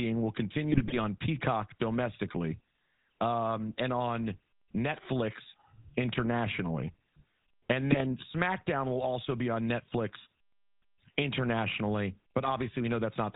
being will continue to be on Peacock domestically um, and on Netflix internationally. And then SmackDown will also be on Netflix internationally. But obviously, we know that's not the